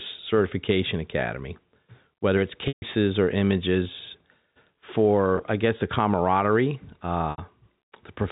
Certification Academy, whether it's cases or images for, I guess, the camaraderie, uh, the